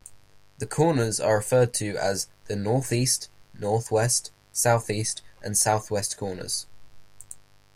The corners are referred to as the North-East, North-West, South-East and South-West corners.